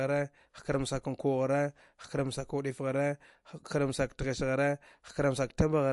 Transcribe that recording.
ghare, hkar msaka muku ghare, hkar msaka hwuhf ghare, hkarm saka teghes ghare, hkarm saka temba